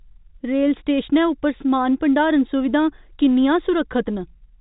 Rail स्टेशनै उप्पर समान भंडारण सुविधां किन्नियां सुरक्खत न?